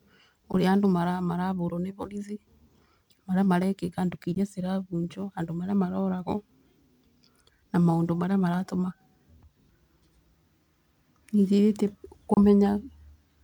ũrĩa andũ marabũrwo nĩ borithi marĩa marekĩka nduka iria cirabunjwo, andũ marĩa maroragwo na maũndũ marĩa maratũma. Nĩ iteithĩtie kũmenya